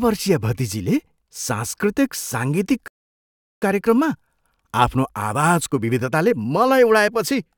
वर्षीया भतिजीले सांस्कृतिक साङ्गीतिक कार्यक्रममा आफ्नो आवाजको विविधताले मलाई उडाएपछि